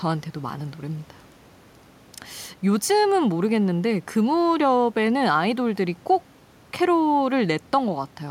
저한테도 많은 노래입니다. 요즘은 모르겠는데 그 무렵에는 아이돌들이 꼭 캐롤을 냈던 것 같아요.